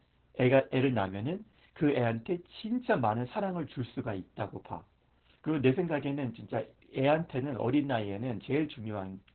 애가, 애를 낳으면은 그 애한테 진짜 많은 사랑을 줄 수가 있다고 봐. 그리고 내 생각에는 진짜 애한테는 어린 나이에는 제일 중요한